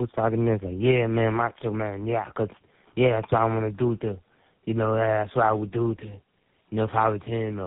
side of me. It's like, yeah, man, macho man. Yeah, cause yeah, that's what I want to do to, you know, that's what I would do to, you know, if I was him or